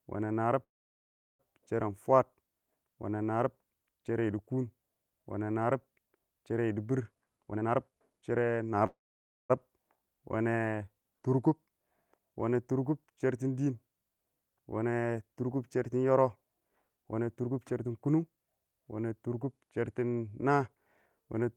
wene yidibiir sheren fwaad, wene yidibiir shere yidikuun, wene yidibiir shere narib, weneyidibiir shere turkub, wanɛ naram shɛra dɪɪn wanɛ narɪb shɛrɛ yɔrʊb wanɛ narɪb shɛran kunung, wanɛ narɪb shɛrɛ naah wanɛ narɪb shere fwaadi wene narib shɛrɛ yidi kʊm wenɛn narɪb shɛrɛ yɪdɪbɪr wenɛ narɪb shɛrɛ narɪb wenɛ narib shere turkub, wɔnɛ turkʊb, wene turkʊb shɛrɛ dɪɪn wenɛn turkʊb shɛrtin yɔrʊb wenɛ tʊrkʊb shɛrtɪnkunung, wenɛ turkʊb shertin naa, wenɛn